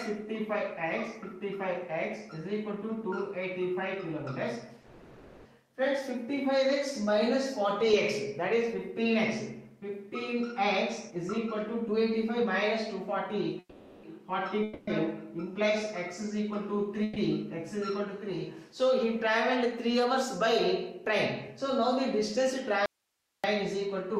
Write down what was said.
55x, 55x is equal to 285 kilometers. Friends, 55x minus 40x, that is 15x. 15x is equal to 285 minus 240 45 implies x is equal to 3 x is equal to 3 so he traveled 3 hours by train so now the distance traveled train is equal to